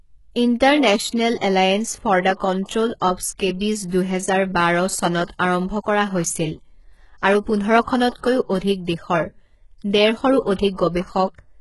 international alliance for the control of scabies দুহেজাৰ বাৰ চনত আৰম্ভ কৰা হৈছিল আৰু পোন্ধৰখনতকৈও অধিক দেশৰ ডেৰ শৰো অধিক গৱেষক